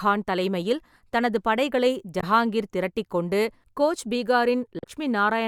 கான் தலைமையில் தனது படைகளை ஜஹாங்கீர் திரட்டிக் கொண்டு கோச் பீகாரின் லக்ஷ்மி